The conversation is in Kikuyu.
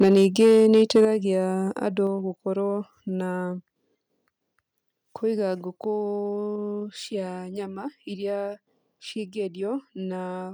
na ningĩ nĩ ĩteithagia andũ gũkorwo na kũiga ngũkũ cia nyama iria ci ngĩendio na